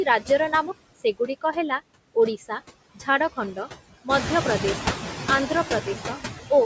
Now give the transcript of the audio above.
ରାଜ୍ୟର ନାମ ସେଗୁଡ଼ିକ ହେଲା ଓଡ଼ିଶା, ଝାଡ଼ଖଣ୍ଡ, ମଧ୍ୟପ୍ରଦେଶ, ଆନ୍ଧ୍ରପ୍ରଦେଶ ଓ